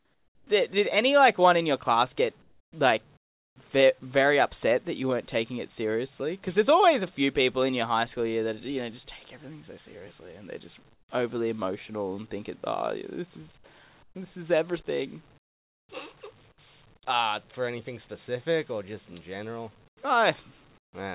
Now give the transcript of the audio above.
Did, did any like one in your class get like very upset that you weren't taking it seriously? Because there's always a few people in your high school year that you know just take everything so seriously and they're just overly emotional and think it, oh, this is, this is everything. uh, for anything specific or just in general? I, uh, I